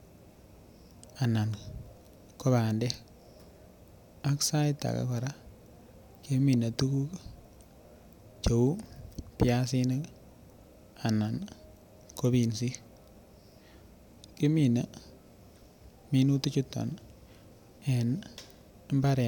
ana ko bandek ak sait age kora kemine tuguk cheu biasinik anan ko pinsik kimine minutik chuton en mbarenik